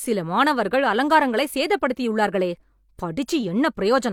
சில மாணவர்கள் அலங்காரங்களை சேதப்படுத்தியுள்ளார்களே படிச்சு என்ன பிரேயோஜனம்